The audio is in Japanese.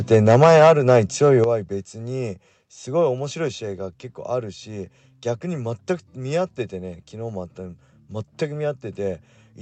やって名前あるない強い弱い別にすごい面白い試合が結構あるし逆に全く見合っててね昨日もあった全く見合ってて